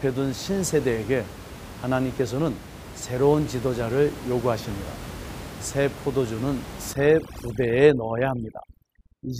둔 신세대에게 하나님께서는 새로운 지도자를 요구하십니다. 새 포도주는 새 부대에 넣어야 합니다. 이제